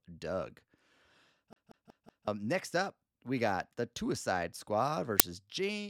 Doug. Um, next up, we got the Tuacide Squad versus J-